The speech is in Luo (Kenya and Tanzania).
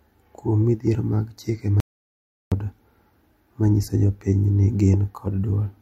Kuom midhiero mag chike kod ma nyiso jopiny ni gin kod duol.